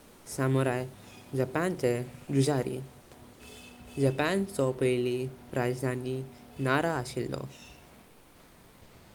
Samurai जापानचे जुजारी। जापानचो पहली राजधानी नारा अशिल्लो।